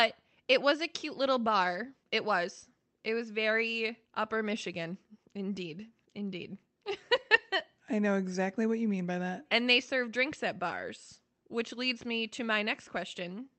it was a cute little bar. It was. It was very upper Michigan. Indeed. Indeed. I know exactly what you mean by that. And they serve drinks at bars, which leads me to my next question,